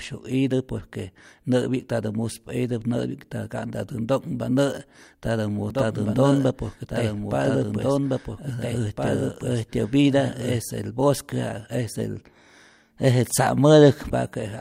musyu itä, por que nä'pi'k ntatä muspa itä, nä'pi'k ka'ntatä nto'nhpa nä' ntatä muj ntatä ntonpa, por que tejpatä pues äjtyä äjtyä vida es el bosque, ja es el es el tza'mätäk pa que